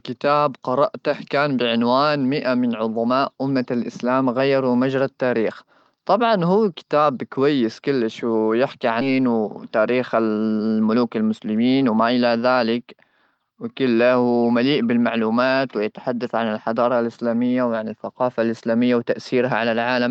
كتاب قراته كان بعنوان مائة من عظماء امه الاسلام غيروا مجرى التاريخ طبعا هو كتاب كويس كلش يحكي عن المسلمين وتاريخ الملوك المسلمين وما الى ذلك وكيل له مليء بالمعلومات ويتحدث عن الحضاره الاسلاميه ويعني الثقافه الاسلاميه وتاثيرها على العالم